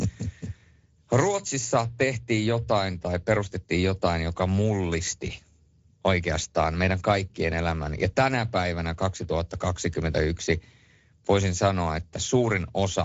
Ruotsissa tehtiin jotain tai perustettiin jotain, joka mullisti oikeastaan meidän kaikkien elämän. Ja tänä päivänä 2021 voisin sanoa, että suurin osa